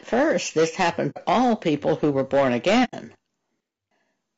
first, this happened to all people who were born again.